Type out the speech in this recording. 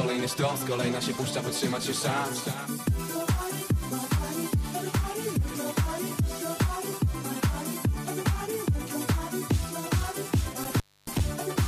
kolejny sztos Kolejna się puszcza, wytrzymać się szans